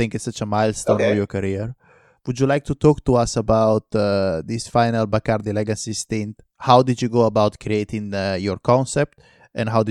think it's such a milestone okay. of your career. Would you like to talk to us about uh, this final Bacardi legacy stint? How did you go about creating uh, your concept, and how did